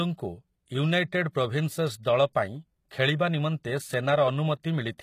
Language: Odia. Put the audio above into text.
ୟୁନାଇଟେଡ୍ ପ୍ରୋଭିନ୍‌ସେସ୍ ଦଳପାଇଁ ଖେଳିବା ନିମନ୍ତେ ସେନାର ଅନୁମତି ମିଳିଥିଲା